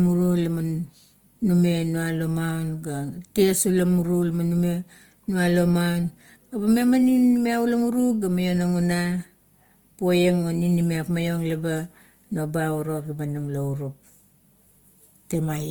muru laman nume nualo maun, ga ties ula muru la nume nualo maun, ga memaning ninimiap ula muru, ga meonang poiang iro ninimiap maiong leba noba nau uro ninimiap lauro, temaieng.